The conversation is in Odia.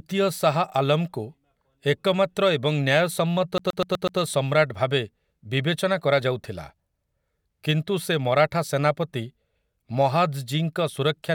ଦ୍ୱିତୀୟ ଶାହ୍ ଆଲମ୍‌ଙ୍କୁ ଏକମାତ୍ର ଏବଂ ନ୍ୟାୟସମ୍ମତ ସମ୍ରାଟ ଭାବେ ବିବେଚନା କରାଯାଉଥିଲା, କିନ୍ତୁ ସେ ମରାଠା ସେନାପତି ମହାଦ୍‌ଜୀଙ୍କ ସୁରକ୍ଷାରେ